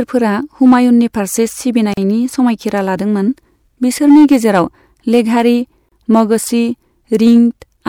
फोलेरफोरा हुमायूननि फारसे सिबिनायनि समायखिरा लादोंमोन, बिसोरनि गेजेराव लेघारी, मगसी, रिंद